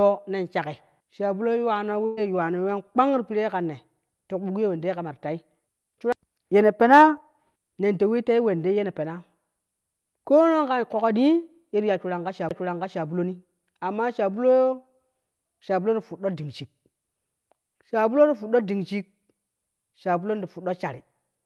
doo nen shakki, shabulo yuwa no wee yuwano ween kpang ti piree kan ne, tiku buk ye wende ye kama ti tai, shuran yene pen neti tewi tei wendai yene pene koomo kan kokoni yeti shuran kai shabuloni amma shabuloi shabulo ti ⼲udɗo ding shig shabulo yiti ⼲uddon ding shig shabulon ti ⼲uddo shari